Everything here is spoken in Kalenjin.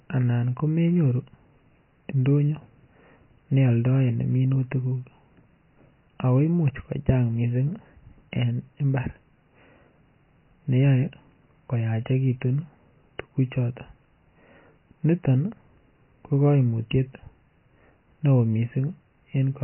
anan komenyoru indonyo neoldoen minutikuk ako imuch kochang missing' en imbar neyoe koyachekitun tuguchoton niton kokoimutyet neo missing' en